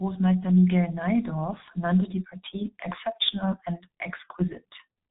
Großmeister Miguel Najdorf nannte die Partie „exceptional and exquisite“.